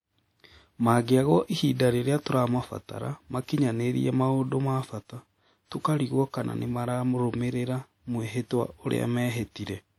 "Mangĩagwo ihinda rĩrĩa tũramabatara makinyanĩrie maũndũ ma bata, tũkarigwo kana nĩmararũmĩrĩra mwĩhĩtwa ũrĩa